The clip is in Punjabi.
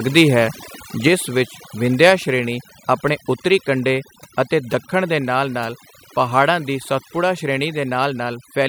ਵਗਦੀ ਹੈ, ਜਿਸ ਵਿੱਚ ਵਿੰਧਿਆ ਸ਼੍ਰੇਣੀ ਆਪਣੇ ਉੱਤਰੀ ਕੰਢੇ ਅਤੇ ਦੱਖਣ ਦੇ ਨਾਲ ਨਾਲ ਪਹਾੜਾਂ ਦੀ ਸਤਪੁੜਾ ਸ਼੍ਰੇਣੀ ਦੇ ਨਾਲ ਨਾਲ